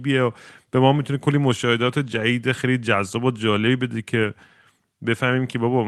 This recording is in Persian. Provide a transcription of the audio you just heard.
و به ما میتونه کلی مشاهدات جدید خیلی جذاب و جالبی بده که بفهمیم که بابا